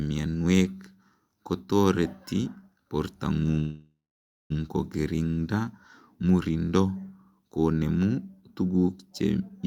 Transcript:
mianwek kotoreti bortangung kokiringda murindo konemu tuguk